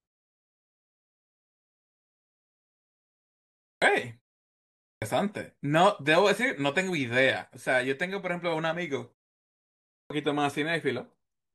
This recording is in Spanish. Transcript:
Interesante. No, debo decir, no tengo idea. O sea, yo tengo, por ejemplo, un amigo poquito más cinéfilo